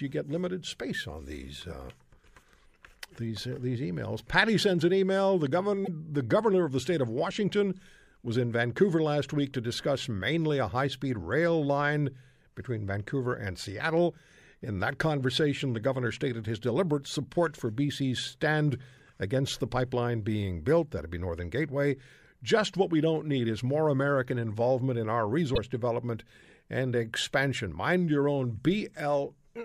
you get limited space on these uh, these uh, these emails. Patty sends an email. The govern the governor of the state of Washington was in Vancouver last week to discuss mainly a high speed rail line between Vancouver and Seattle. In that conversation, the governor stated his deliberate support for BC's stand against the pipeline being built, that'd be Northern Gateway. Just what we don't need is more American involvement in our resource development and expansion. Mind your own BLDY